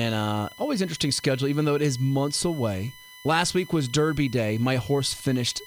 And uh, always interesting schedule, even though it is months away. Last week was Derby Day. My horse finished